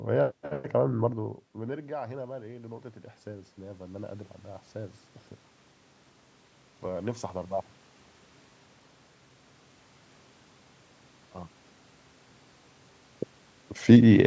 وهي كمان برضو بنرجع هنا بقى لإيه لنقطة الإحساس إن هي فنانة قادرة عندها إحساس فنفسي أحضر بقى اه في